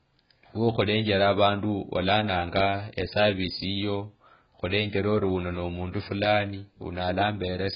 wakhulenjela vandu olananga eservice yiyo khulenjera ori uno mundu fulani alambestia